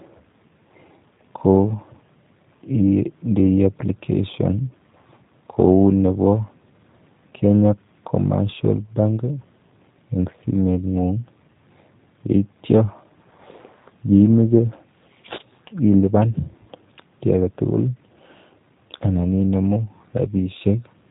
ko ndeni [application kou nebo [Kenya commercial bank] eng simeet nguung yeityaa yeimache ilupaan kiy age tugul anan inemuu rapisheek